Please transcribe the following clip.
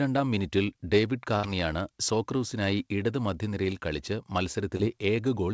മിനിറ്റിൽ ഡേവിഡ് കാർണിയാണ് സോക്കറൂസിനായി ഇടത് മധ്യനിരയിൽ കളിച്ച് മത്സരത്തിലെ ഏക ഗോൾ